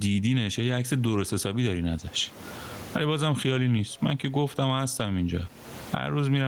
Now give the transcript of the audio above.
دیدینش یه عکس درست حسابی دارین ازش ولی بازم خیالی نیست من که گفتم هستم اینجا هر روز میرم